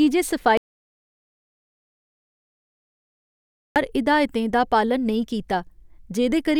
की जे सफाई हिदायतें दा पालन नेईं कीता जेह्दे करी